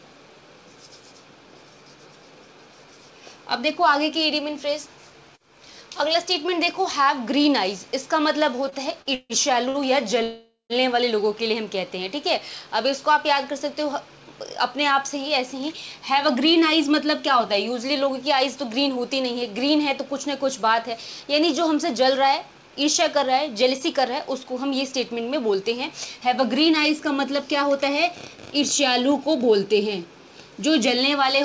अब देखो आगे की एडिमिन फ्रेज अगला स्टेटमेंट देखो हैव ग्रीन आइज इसका मतलब होता है ईर्ष्यालु या जलने वाले लोगों के लिए हम कहते हैं ठीक है अब इसको आप याद कर सकते हो अपने आप से ही ऐसे ही हैव अ ग्रीन आइज मतलब क्या होता है यूजली लोगों की आइज़ तो ग्रीन होती नहीं है ग्रीन है तो कुछ ना कुछ बात है यानी जो हमसे जल रहा है ईर्ष्या कर रहा है जेलसी कर रहा है उसको हम ये स्टेटमेंट में बोलते हैं हैव अ ग्रीन आइज का मतलब क्या होता है ईर्ष्यालु को बोलते हैं जो जलने वाले